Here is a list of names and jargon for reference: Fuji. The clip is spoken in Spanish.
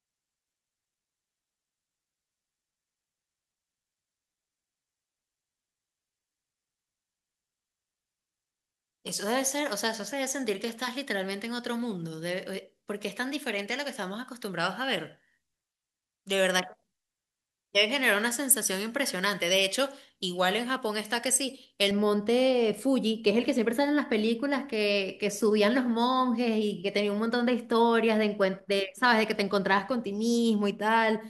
Eso debe ser, o sea, eso se debe sentir que estás literalmente en otro mundo, debe- eh, porque es tan diferente a lo que estamos acostumbrados a ver. De verdad, que debe generar una sensación impresionante. De hecho, igual en Japón está que sí, el monte Fuji, que es el que siempre sale en las películas que, que subían los monjes y que tenía un montón de historias de, encuen- de, ¿sabes? De que te encontrabas con ti mismo y tal.